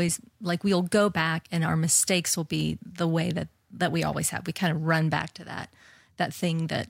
like, we'll go back and our mistakes will be the way that, that we always have. We kind of run back to that, that thing that